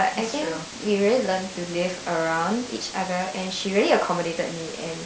but I think we really learn to live around each other and she really accommodated me and